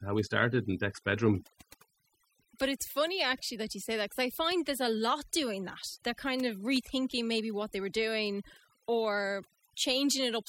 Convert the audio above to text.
how we started in Deck's bedroom, but it's funny actually that you say that because I find there's a lot doing that. They're kind of rethinking maybe what they were doing or changing it up